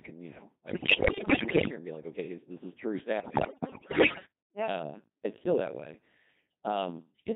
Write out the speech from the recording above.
could you know i could show you if you came here and be like okay this is Troost Avenue yeah uh, it's still that way um,